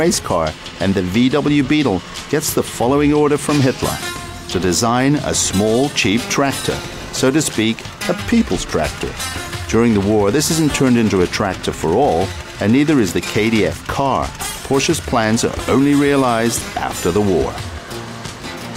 race car and the VW Beetle, gets the following order from Hitler to design a small, cheap tractor, so to speak, a people's tractor. During the war, this isn't turned into a tractor for all, and neither is the KDF car. Porsche's plans are only realized after the war.